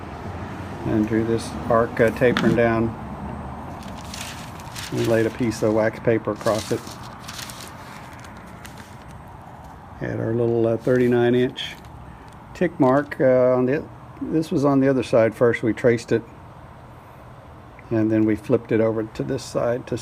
and drew this arc uh, tapering down and laid a piece of wax paper across it. Had our little 39-inch uh, tick mark uh, on the this was on the other side first we traced it and then we flipped it over to this side to